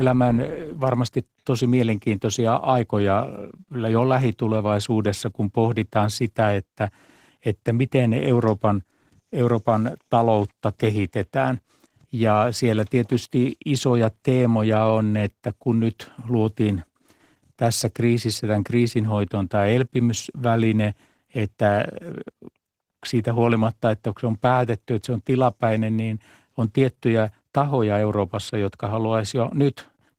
elämään varmasti tosi mielenkiintoisia aikoja jo lähitulevaisuudessa, kun pohditaan sitä, että, että miten Euroopan, Euroopan taloutta kehitetään. Ja siellä tietysti isoja teemoja on, että kun nyt luotiin tässä kriisissä tämän kriisinhoitoon tämä elpymysväline, että siitä huolimatta, että se on päätetty, että se on tilapäinen, niin on tiettyjä tahoja Euroopassa, jotka haluaisi jo nyt